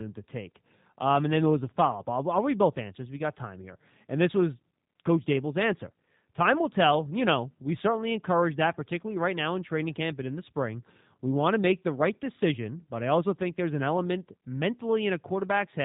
him to take? Um, and then there was a follow up. I'll, I'll read both answers. We got time here. And this was Coach Daboll's answer. Time will tell. You know, we certainly encourage that, particularly right now in training camp and in the spring. We want to make the right decision, but I also think there's an element mentally in a quarterback's